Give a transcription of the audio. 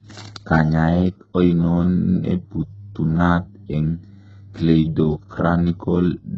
Kanyaet oinon nebitunat en cleidocranial